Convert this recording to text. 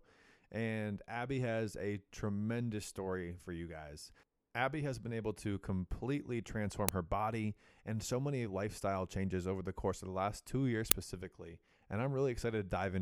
And Abby has a tremendous story for you guys. Abby has been able to completely transform her body and so many lifestyle changes over the course of the last two years specifically. And I'm really excited to dive into